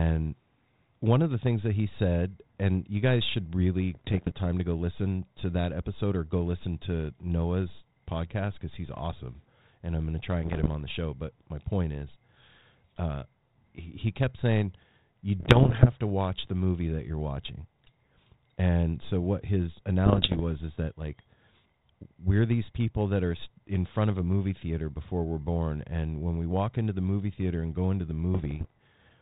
And one of the things that he said, and you guys should really take the time to go listen to that episode or go listen to Noah's podcast because he's awesome. And I'm going to try and get him on the show. But my point is, uh, he, he kept saying, you don't have to watch the movie that you're watching. And so what his analogy was is that like we're these people that are in front of a movie theater before we're born. And when we walk into the movie theater and go into the movie,